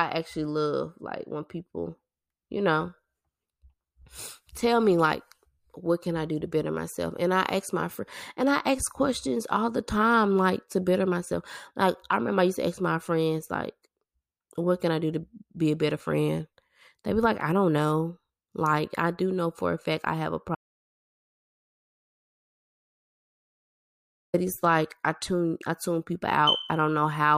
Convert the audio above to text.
I actually love like when people, you know, tell me like what can I do to better myself? And I ask my friend, and I ask questions all the time, like to better myself. Like I remember I used to ask my friends, like, what can I do to be a better friend? They'd be like, I don't know. Like, I do know for a fact I have a problem but it's like I tune I tune people out. I don't know how